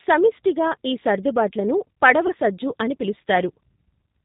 సమిష్టిగా ఈ సర్దుబాట్లను పడవ సజ్జు అని పిలుస్తారు.